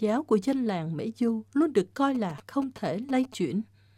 giáo của dân làng Mỹ Du luôn được coi là không thể lay chuyển.